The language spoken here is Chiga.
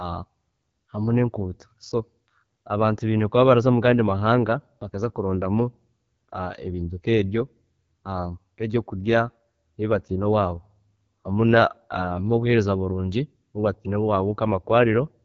hamwe nenkuuto, so abantu baine kuba baraza mugandi mahanga bakaza kurondamu ebintu nkebye nkebyokurya ebi bataine hamwe na nobuheereza burungi obu bataine owaabo nkamarwaariro